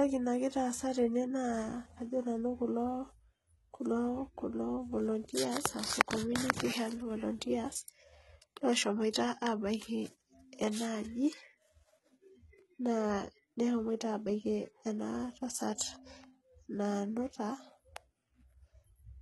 entoki nagira aas tene naa ajo nanu kulo volunteers ashu community health volunteers ooshomoita aabaiki ena aji, naa ehomoitp aabaiki ena tasat naanuta,